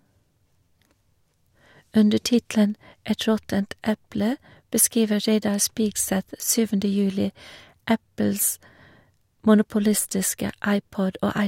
Under tittelen «Et råttent eple» beskriver Reidar Spigseth 7. juli Apples monopolistiske iPod- og